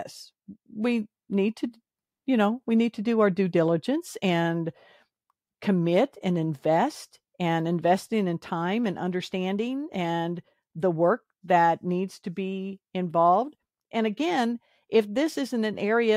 this. We need to, you know, we need to do our due diligence and commit and invest and investing in time and understanding and the work that needs to be involved. And again, if this isn't an area